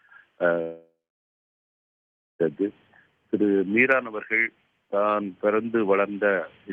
செய்கிறது திரு மீரான் அவர்கள் தான் பிறந்து வளர்ந்த